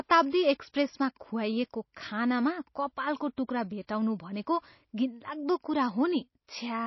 शताब्दी एक्सप्रेसमा खुवाइएको खानामा कपालको टुक्रा भेट्टाउँनु भनेको घिनलाग्दो कुरा हो नि, छ्या।